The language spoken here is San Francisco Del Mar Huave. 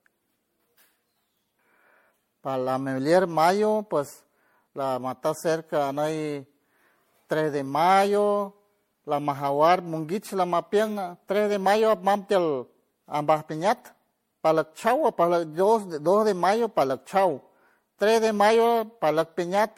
palam milier mayo pues lamataj cerca ney tres de mayo lamajawar monguich lamapien tres de mayo atmam tiel ambaj piñat palajchaw palaj dos- dos de mayo palajchaw tres de mayo palat piñat